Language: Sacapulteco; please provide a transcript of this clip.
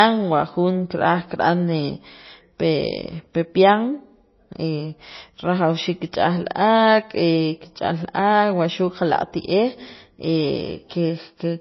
nan wa jun kirb'aj kirb'ane pe pepian rajawxiik kich'aaj li ak' kich'al aj wo xu' kalaq' tieej que que